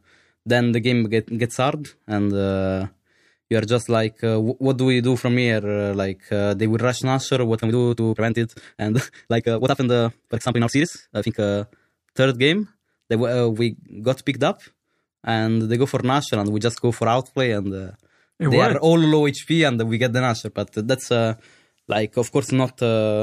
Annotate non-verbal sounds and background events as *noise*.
then the game get, gets hard and uh, you are just like uh, w- what do we do from here uh, like they will rush Nashor what can we do to prevent it and *laughs* like what happened for example, in our series, uh, I think uh, third game, they uh, we got picked up, and they go for Nashor, and we just go for outplay, and uh, they worked. are all low HP, and we get the Nashor. But that's uh, like, of course, not uh,